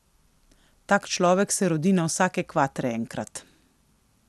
Tak človek se rodi na vsake kvatre enkrat.